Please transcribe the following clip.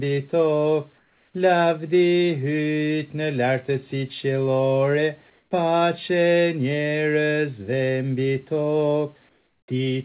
mbi tokë Lavdi hyt në lartë si qëllore Pa që pa që njërës mbi tok, ti